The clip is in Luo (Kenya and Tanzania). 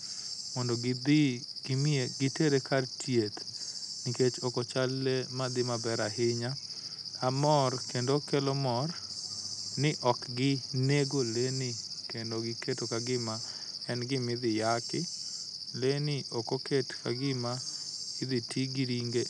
mondo gidhi gimiye gitere kar thieth nikech ok chal lee madhi maber ahinya amor kendo kelo mor ni ok ginego leni, kendo giketo kagima en gima idhi yaki. Lee ni ok oket kagima idhi ti gi ringe